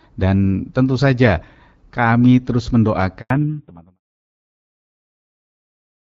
Dan tentu saja kami terus mendoakan teman-teman sekalian yang bertugas